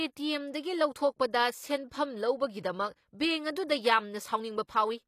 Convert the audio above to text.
T. M. ꯗꯒꯤ ꯂꯧꯊꯣꯛꯄꯗ ꯁꯦꯟꯐꯝ ꯂꯧꯕꯒꯤꯗꯃꯛ ꯕꯦꯡꯛ ꯑꯗꯨꯗ ꯌꯥꯝꯅ ꯁꯥꯎꯅꯤꯡꯕ ꯐꯥꯎꯏ꯫